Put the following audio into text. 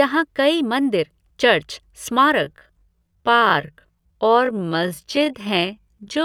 यहाँ कई मंदिर, चर्च, स्मारक, पार्क और मस्जिद हैं जो